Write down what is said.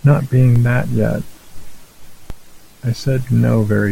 Not being that yet, I said no very